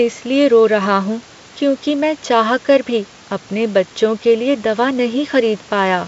इसलिए रो रहा हूँ, क्योंकि मैं चाहकर भी अपने बच्चों के लिए दवा नहीं खरीद पाया।